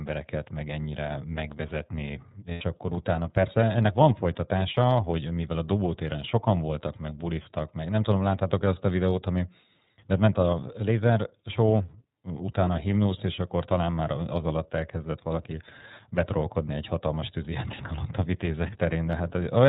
embereket, meg ennyire megvezetni, és akkor utána persze ennek van folytatása, hogy mivel a dobótéren sokan voltak, meg bulisztak, meg nem tudom, láttátok-e azt a videót, ami de ment a lézer show, utána a himnusz, és akkor talán már az alatt elkezdett valaki betrolkodni egy hatalmas tűzijáték alatt a vitézek terén, de hát olyan,